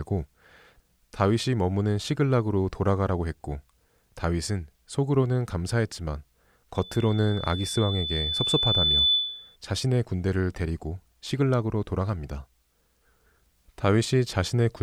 말고 다윗이 머무는 시글락으로 돌아가라고 했고 다윗은 속으로는 감사했지만 겉으로는 아기스 왕에게 섭섭하다며 자신의 군대를 데리고 시글락으로 돌아갑니다. 다윗이 자신의